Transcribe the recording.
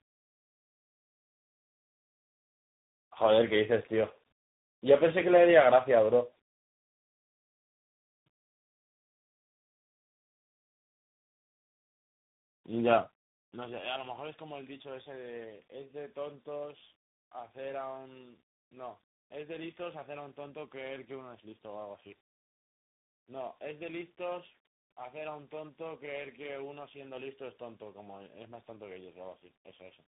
Joder, ¿qué dices, tío? Yo pensé que le daría gracia, bro. Ya, no sé, a lo mejor es como el dicho ese de, es de tontos hacer a un... No, es de listos hacer a un tonto creer que uno es listo o algo así. No, es de listos hacer a un tonto creer que uno siendo listo es tonto, como es más tonto que ellos o algo así. Eso, eso.